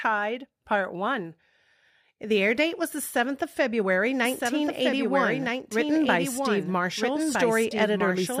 Tide, part one. The air date was the 7th of February, 1981. Written by Steve Marshall, story editor Lisa